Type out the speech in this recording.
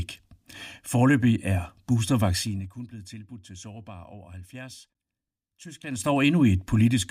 Forløbig er boostervaccine kun blevet tilbudt til sårbare over 70, Tyskland står endnu i et politisk